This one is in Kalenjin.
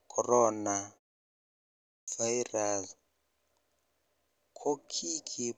korona virus ko